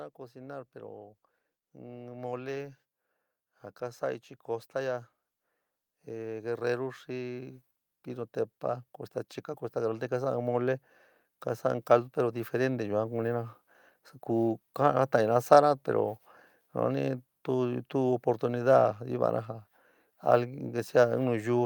cocinar pero in mole ja kaso'a ichi costa yora, ee guerrero xii pinotepa costa chica, costa grande kaso'a mole, kaso'a in colto pero diferente yua kuníra ku kajotaind sor'a pero jo nani tú e oportunidad ñavora jaa alguien que sea nayuu